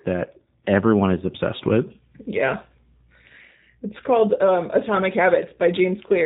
that everyone is obsessed with. Yeah. It's called um, Atomic Habits by James Clear.